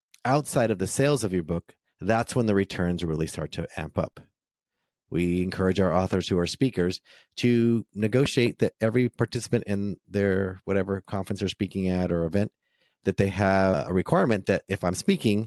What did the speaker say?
outside of the sales of your book, that's when the returns really start to amp up. We encourage our authors who are speakers to negotiate that every participant in their whatever conference they're speaking at or event that they have a requirement that if I'm speaking,